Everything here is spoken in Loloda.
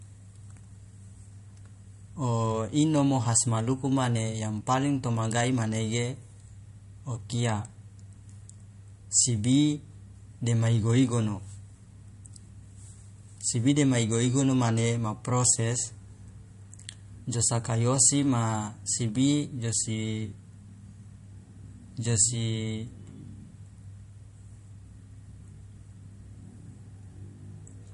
O inomo has maluku mane yang paling tomagae manege okia sibi dema igo- igono sibi dema igo- igono mane ma proses jo sakai osi ma sibi josi josi